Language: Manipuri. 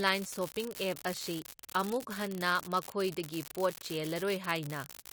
ꯑꯣꯟꯂꯥꯏꯟ ꯁꯣꯄꯤꯡ ꯑꯦꯞ ꯑꯁꯤ ꯑꯃꯨꯛꯍꯟꯅ ꯃꯈꯣꯏꯗꯒꯤ ꯄꯣꯠ ꯆꯦꯜꯂꯔꯣꯏ ꯍꯥꯏꯅ